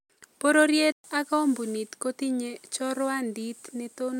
Bororyet ak koombuniit kotinye chorwandiit